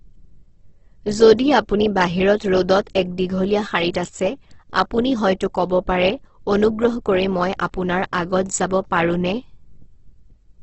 যদি আপুনি বাহিৰত ৰ'দত এক দীঘলীয়া শাৰীত আছে, আপুনি হয়তো ক'ব পাৰে, অনুগ্ৰহ কৰি মই আপোনাৰ আগত যাব পাৰো নে?